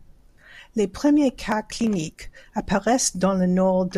Les premiers cas cliniques apparaissent dans le nord de